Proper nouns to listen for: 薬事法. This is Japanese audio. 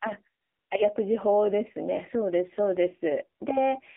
あ、薬事法ですね。そうです、そうです。で、